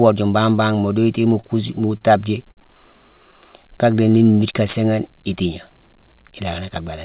booji mbangh bane, mu duyiti mu kusu-mu taapji kaa dhii ni mmiide ka siighane, itigné. Ilanni ka bhélani.